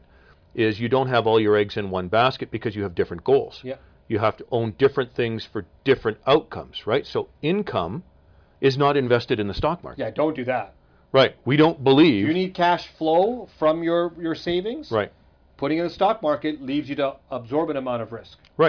is you don't have all your eggs in one basket because you have different goals. Yeah. You have to own different things for different outcomes, right? So income is not invested in the stock market. Yeah, don't do that. Right. We don't believe. You need cash flow from your, your savings. Right. Putting in the stock market leaves you to absorb an amount of risk. Right.